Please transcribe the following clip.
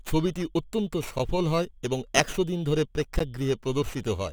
ছবিটি অত্যন্ত সফল হয় এবং একশো দিন ধরে প্রেক্ষাগৃহে প্রদর্শিত হয়।